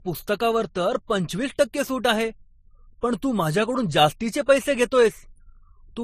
पुस्तकावर तर पंचवीस टक्के सूट आहे, पण तू माझ्याकडून जास्तीचे पैसे घेतोयस. तू